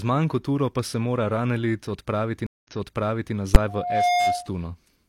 manj kot uro pa se mora Ranelid odpraviti nazaj v Eskilstuno.